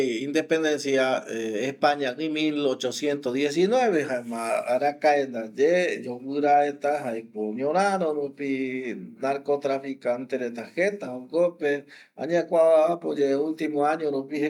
independencia españa gui mil ochocineto diesinueve jaema arakae ndaye yoguɨra reta ñoraro rupi, narco traficante reta jeta jokope, añae kua apoyae ultimo año rupi